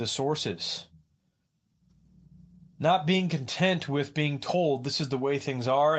sources. Not being content with being told this is the way things are